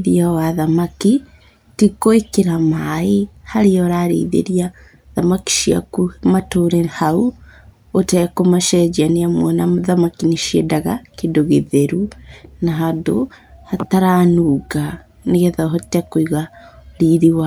wa thamaki, ti gwĩkĩra maaĩ harĩa ũrarĩithĩria thamaki ciaku matũre hau, ũtekũmacenjia, nĩ amu ona thamaki nĩ ciendaga kĩndũ gĩtheru, na handũ hataranunga nĩgetha ũhote kũiga riri